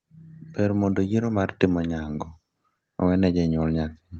Ber mondo yiero mar timo nyango owene janyuol nyathi,